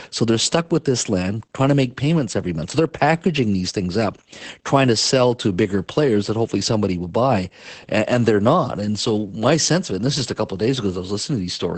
So they're stuck with this land trying to make payments every month. So they're packaging these things up, trying to sell to bigger players that hopefully somebody will buy, and they're not. And so my sense of it, and this is just a couple of days ago, I was listening to these stories